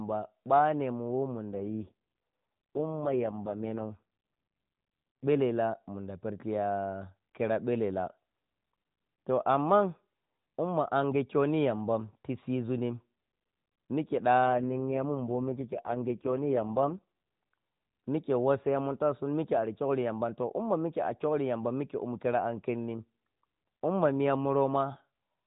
yamba banemun who mundayi umma yamba menou belela munda per tiya kira menou belela toh amman umma ange khoni yamban tisizunnin mike ɗha ninyemun mbominn kikkei ange khoni yamban mike wassemun ta mike ari kyouri yamban toh in ma mike akhouri yamban mike um kira ankhenn inma miya muro ma